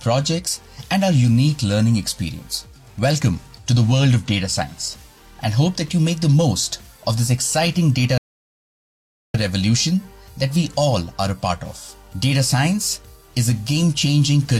projects, and our unique learning experience. Welcome to the world of data science and hope that you make the most of this exciting data revolution that we all are a part of. Data science is a game changing